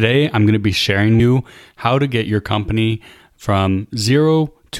Today, I'm going to be sharing you how to get your company from zero